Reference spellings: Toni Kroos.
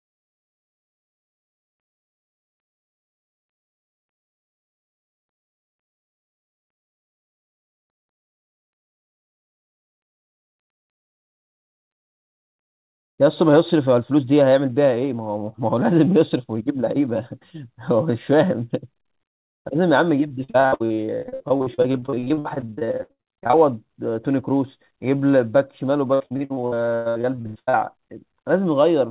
يا اسطى ما يصرف على الفلوس دي هيعمل بيها ايه ما هو ما هو لازم يصرف ويجيب لعيبه هو مش فاهم لازم يا عم يجيب دفاع ويقوي شويه يجيب يجيب واحد آه، يعوض آه، توني كروس يجيب ل- باك شمال وباك يمين وقلب دفاع لازم يغير